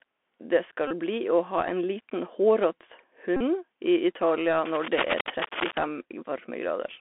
det skal bli å ha en liten hårete hund i Italia når det er trettifem varmegrader.